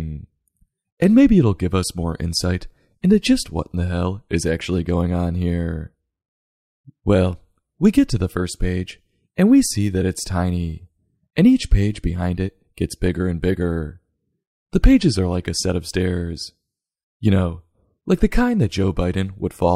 And maybe it'll give us more insight into just what in the hell is actually going on here. Well, we get to the first page, and we see that it's tiny, and each page behind it gets bigger and bigger. The pages are like a set of stairs. You know, like the kind that Joe Biden would fall